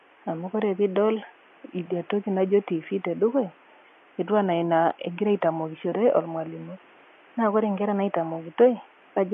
. Ore pee idol idia toki naijo TV te dukuya, etiu ana Ina egira aitamokishore olmwalimui, naa Kore inkera naitamokitoi kajo